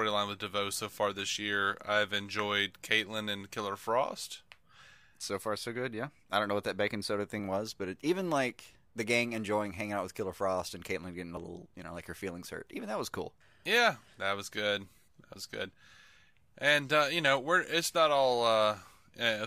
storyline with DeVoe so far this year. I've enjoyed Caitlin and Killer Frost. So far, so good. Yeah, I don't know what that bacon soda thing was, but it, even like the gang enjoying hanging out with Killer Frost and Caitlin getting a little, you know, like her feelings hurt. Even that was cool. Yeah, that was good. That was good. And uh, you know, we're it's not all uh, eh,